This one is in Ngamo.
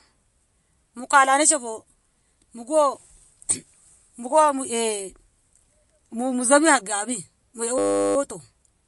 mukalano shofo mugo mugo mu muzohi a Gabi mu'ee woto